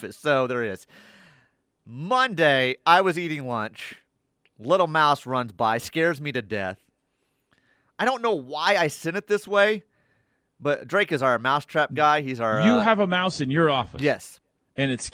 So there is. Monday, I was eating lunch. Little mouse runs by, scares me to death. I don't know why I sent it this way, but Drake is our mousetrap guy. He's our. You uh, have a mouse in your office. Yes. And it